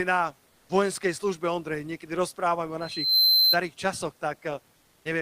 na vojenskej službe, Ondrej, niekedy rozprávame o našich starých časoch, tak eh, neviem,